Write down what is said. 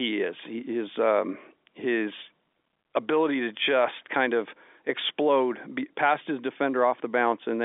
he is. He, his um, his ability to just kind of – explode be, past his defender off the bounce, and